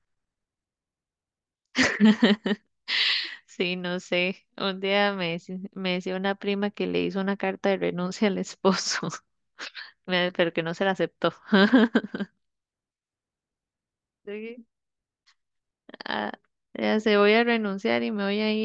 Sí, no sé. Un día me, deci- me decía una prima que le hizo una carta de renuncia al esposo, me- pero que no se la aceptó. Sí. Ah, ya se voy a renunciar y me voy a ir